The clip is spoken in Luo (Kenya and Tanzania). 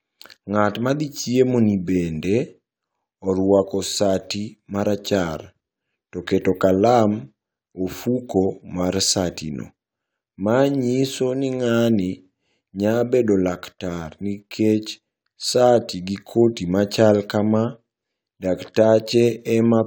Ng'at madhi chiemoni bende oruako sati marachar toketo kalam ofuko mar satino, manyisoni ng'ani nyabedo laktar nikech sati gi koti machal kama daktache